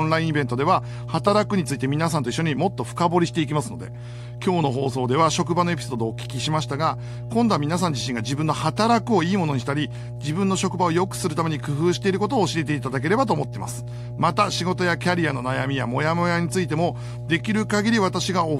ンラインイベントでは、働くについて皆さんと一緒にもっと深掘りしていきますので、今日の放送では職場のエピソードをお聞きしましたが、今度は皆さん自身が自分の働くをいいものにしたり、自分の職場を良くするために工夫していることを教えていただければと思っています。また仕事やキャリアの悩みやモヤモヤについても、できる限り私がお